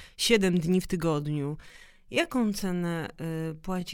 7 dni w tygodniu. Jaką cenę e, płacisz